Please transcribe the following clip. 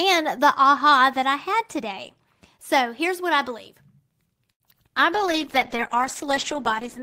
and the aha that I had today. So here's what I believe I believe that there are celestial bodies in